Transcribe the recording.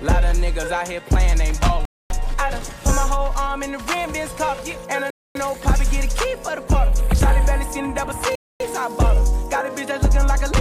Lot of niggas out here playing, ain't ballin'. I done put my whole arm in the rim, Vince Carter. And I know Poppy get a key for the party. Charlie Valley seen the double C's, I bought her. Got a bitch that's looking like Aaliyah,